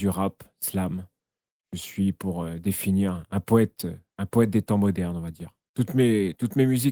du rap, slam. Je suis, pour euh, définir, un poète, un poète des temps modernes, on va dire. Toutes mes, toutes mes musiques